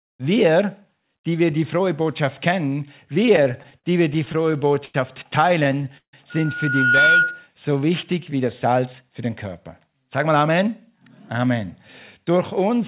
Wir, die wir die frohe Botschaft kennen, wir, die wir die frohe Botschaft teilen, sind für die Welt so wichtig wie das Salz für den Körper. Sag mal Amen. Amen. Durch uns